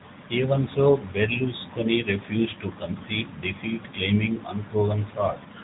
Even so, Berlusconi refused to concede defeat, claiming unproven fraud.